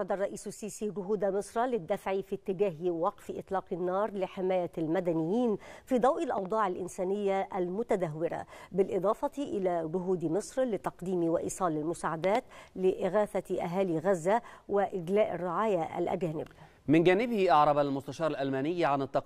الرئيس السيسي جهود مصر للدفع في اتجاه وقف إطلاق النار لحماية المدنيين في ضوء الأوضاع الإنسانية المتدهورة بالإضافة إلى جهود مصر لتقديم وإيصال المساعدات لإغاثة أهالي غزة وإجلاء الرعايا الأجانب من جانبه أعرب المستشار الألماني عن